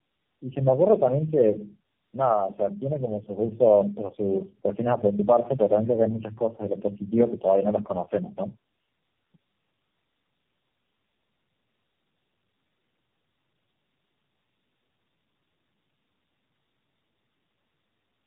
y se me ocurre también que, nada, o sea, tiene como sus usos, o sea, sus cuestiones a preocuparse, pero también creo que hay muchas cosas de lo positivo que todavía no las conocemos, ¿no?